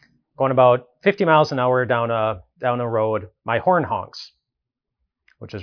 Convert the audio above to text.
going about 50 miles an hour down a down a road. My horn honks, which is